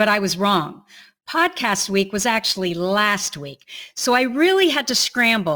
I was wrong. Podcast week was actually last week. So I really had to scramble